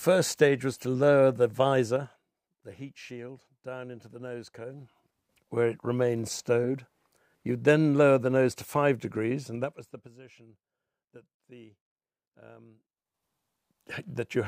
first stage was to lower the visor, the heat shield, down into the nose cone, where it remains stowed. You'd then lower the nose to five degrees, and that was the position that the um, that you